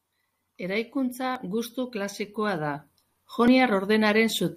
Eraikuntza gustu klasikoa da, Joniar ordenaren